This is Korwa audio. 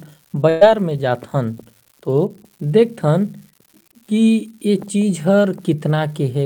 बाजार में जाथन तो देख थन की ये चीज हर केतना